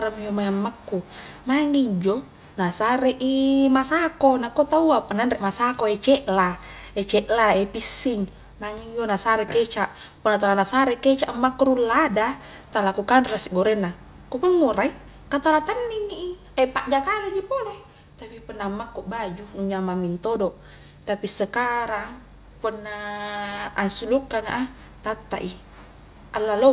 mi injo mae ammaku maing injo na sare i masako, nakua taua punna anre masako cekla, cekla, pissing, maing injo na sare keca', punna tala na sare keca' ammaku rung lada, tala ku kanre nasi goreng na, ku kua ngurai ka tala tanningi i, pakja kale ji pole, tapi punna ammaku akbaju nu nyamang mentodo, tapi sekarang punna ansulukanga, tatta i alallo